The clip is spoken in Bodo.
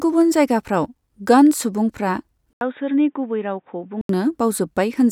गुबुन जायगाफ्राव गन्ड सुबुंफ्रा गावसोरनि गुबै रावखौ बुंनो बावजोब्बाय